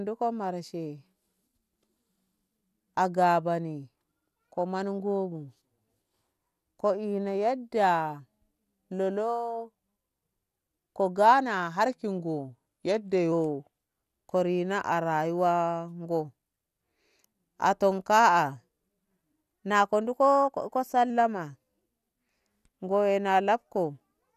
nduko marshe a ga bani ko mani gobu ko ina yadda lolo ko gana har ngo yaddo yo kori no a rayuwa ngo atom ka'a na iko na iko sallama ngo na labko